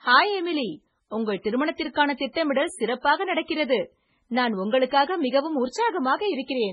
Hi Emily, உங்கள் திருமணத்திற்கான திட்டமிடல் சிறப்பாக நடக்கிறது, நான் உங்களுக்காக மிகவும் உற்சாகமாக இருக்கிறேன்.